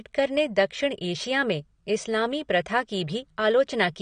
अम्बेडकर ने दक्षिण एशिया में इस्लामी प्रथा की भी आलोचना